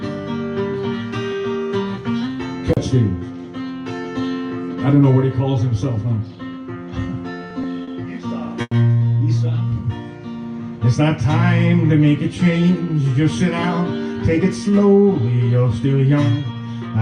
Catch I don't know what he calls himself now. It's not time to make a change. Just sit down Take it slowly, you're still young.